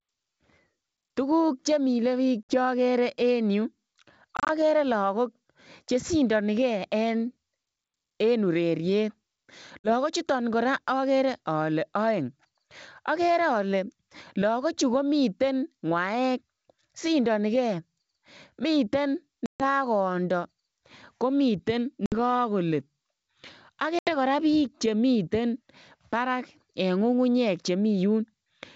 Tukuk che mile piik chokere en yu, akere lagok che sindonikei en ureriet, lagochuton kora akere ale aeng, akere ale lagochu komiten ngwaek sindonikei, miten kakondo komiten kakolet, akere kora piik chemiten barak en ngungunyek chemi yun,